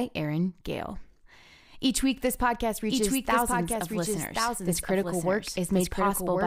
Aaron Gale. Each week, this podcast reaches thousands of listeners. This critical work is made possible by